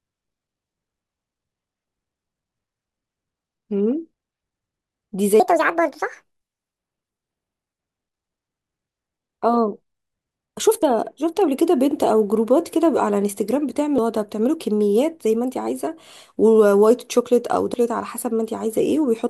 امم دي زي التوزيعات برضو صح اه شفت كده شفت قبل كده بنت او جروبات كده بقى على انستجرام بتعمل ده بتعمله كميات زي ما انت عايزه ووايت تشوكلت او دارك تشوكلت على حسب ما انت عايزه ايه وبيحطوا